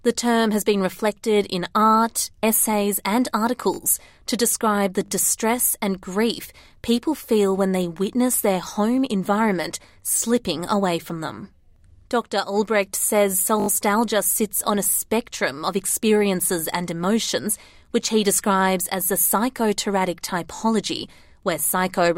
The term has been reflected in art, essays, and articles to describe the distress and grief people feel when they witness their home environment slipping away from them. Dr. Albrecht says solastalgia sits on a spectrum of experiences and emotions, which he describes as the psychoterratic typology, where psycho